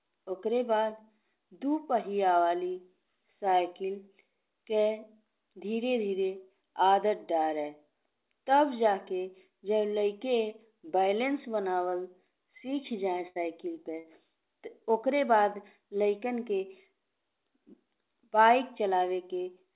ओकरे बाद दू पहियाँ वाली साइकिल के धीरे-धीरे आदत डारे। तब जाके जब लाइके बैलेंस बनवल सिखी जाए साइकिल पे, ओकरे बाद लइकन के बाइक चलावेके